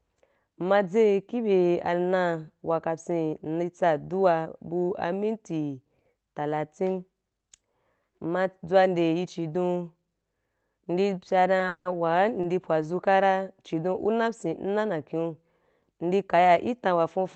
mma i tzai ki be anaa wa kapyin ndi tsa aduaa bu a mimti talatin mma dzunde yi chidon ndi pyaa dan wa ndi pwadzu kara chidon una pyin am ndi na nyakenu’a ndi kaya i tan wa fuufaa